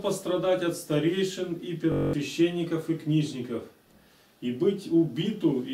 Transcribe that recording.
пострадать от старейшин и первосвященников и книжников, и быть убиту и